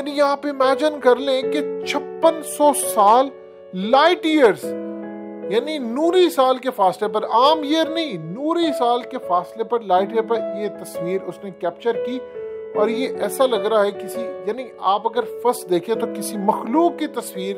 यानी आप इमेजिन कर लें कि 5600 साल लाइट ईयर्स यानी नूरी साल के फासले पर आम ईयर नहीं नूरी साल के फासले पर लाइट ईयर पर ये तस्वीर उसने कैप्चर की और ये ऐसा लग रहा है किसी यानी आप अगर फर्स्ट देखें तो किसी मखलूक की तस्वीर